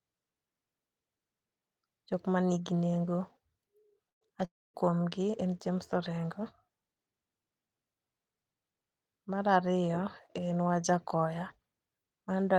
jok manigi nengo kuom gi en James orengo. Mar ariyo en wajakoya mane da